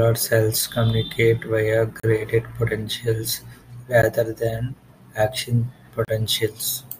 cells communicate via graded potentials, rather than action potentials.